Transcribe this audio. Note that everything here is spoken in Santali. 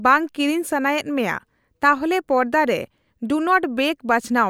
ᱵᱟᱝ ᱠᱤᱨᱤᱧ ᱥᱟᱱᱟ ᱮᱫ ᱢᱮᱭᱟ, ᱛᱟᱦᱞᱮ ᱯᱚᱨᱫᱟ ᱨᱮ 'ᱰᱩ ᱱᱚᱴ ᱵᱮᱜ' ᱵᱟᱪᱷᱱᱟᱣ